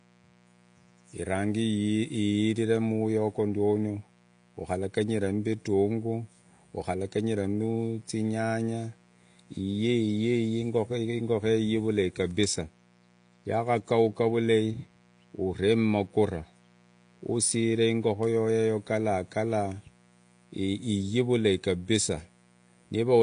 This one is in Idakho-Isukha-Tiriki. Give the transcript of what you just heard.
irange iyirire mmuliro yogo ndiono unaraginyiremu vitunguru uhuraginyiremu zinyanga iyii iyii vulai kabisa yakahauha mu vulai uremu madura uusire ingonoo yego galaagalaa iyii vujai nabisa niva